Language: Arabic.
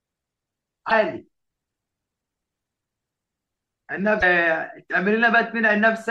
عالي عناب ساقع تعمل لنا بقى اتنين عناب